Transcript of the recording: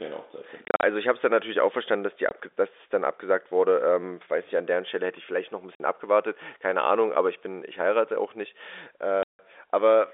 keine Hochzeit. Klar, also ich habe es dann natürlich auch verstanden, dass, die abge dass es dann abgesagt wurde. Ähm, weiß nicht, an deren Stelle hätte ich vielleicht noch ein bisschen abgewartet. Keine Ahnung, aber ich bin, ich heirate auch nicht. Äh, aber